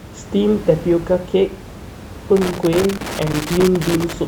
steamed tapioca cake Png Kueh and green bean soup